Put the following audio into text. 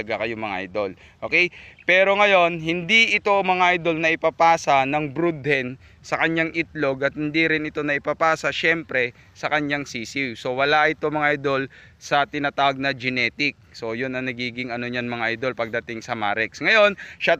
talaga kayo mga idol. Okay? Pero ngayon, hindi ito mga idol na ipapasa ng broodhen sa kanyang itlog at hindi rin ito na ipapasa syempre sa kanyang sisiw. So wala ito mga idol sa tinatawag na genetic. So yun ang nagiging ano niyan mga idol pagdating sa Marex. Ngayon, shoutout